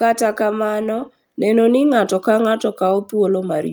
Kata kamano, neno ni ng’ato ka ng’ato kawo thuolo mar